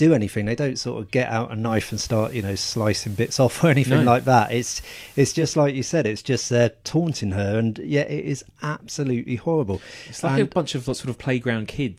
do anything they don't sort of get out a knife and start you know slicing bits off or anything no. like that it's it's just like you said it's just they're taunting her and yet yeah, it is absolutely horrible it's like and, a bunch of sort of playground kids